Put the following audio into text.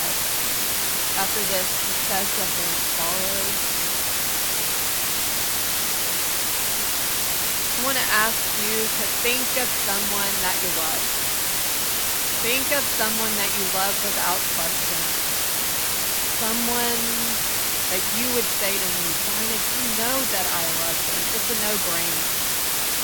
After this, he said to him, Follow me. I want to ask you to think of someone that you love. Think of someone that you love without question. Someone that you would say to me, Dinah, you know that I love them. It's a no brainer.